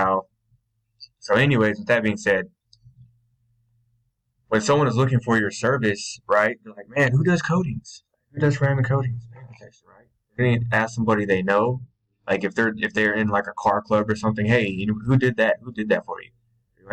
now. So, anyways, with that being said, when someone is looking for your service, right, they're like, man, who does coatings? Who does ceramic coatings? protection, right? they need to ask somebody they know, like if they're if they're in like a car club or something, hey, who did that? Who did that for you?